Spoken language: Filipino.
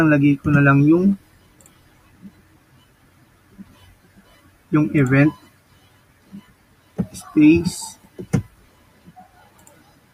lagay ko na lang yung yung event space